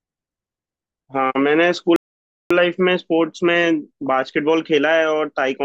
हाँ मैंने school life में स्पोर्ट्स में बास्केटबॉल खेला है और ताइक्वांडो